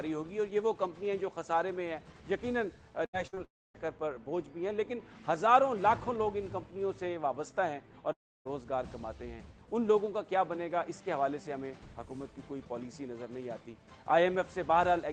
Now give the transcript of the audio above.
होगी और ये वो कंपनियां जो खसारे में हैं यकीनन नेशनल चेकर पर बोझ भी हैं लेकिन हज़ारों लाखों लोग इन कंपनियों से वाबस्ता हैं और रोज़गार कमाते हैं उन लोगों का क्या बनेगा इसके हवाले से हमें हुकूमत की कोई पॉलिसी नज़र नहीं आती आई से बहरहाल